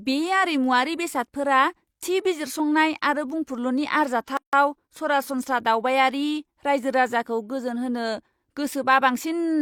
बे आरिमुआरि बेसादफोरा थि बिजिरसंनाय आरो बुंफुरलुनि आरजाथाव, सरासनस्रा दावबायारि रायजो राजाखौ गोजोनहोनो गोसो बाबांसिन